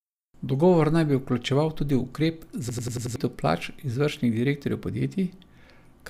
Dogovor naj bi vključeval tudi ukrep omejitev plač izvršnih direktorjev podjetij,